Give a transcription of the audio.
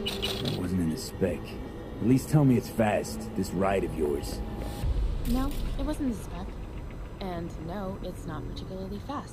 That wasn't in the spec. At least tell me it's fast, this ride of yours. No, it wasn't the spec. And no, it's not particularly fast